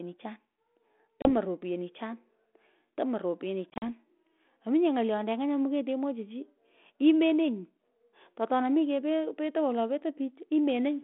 ropyenichan tomo ropyenichan. tomo ropyenichan” mominye ny’olyopnde anyu nyo mukenyi te mwochi chi. imenenhyi. to atona mi kepetoi wolo petei pich imenenyi